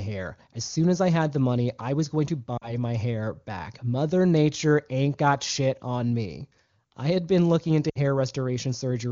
hair. As soon as I had the money, I was going to buy my hair back. Mother Nature ain't got shit on me. I had been looking into hair restoration surgery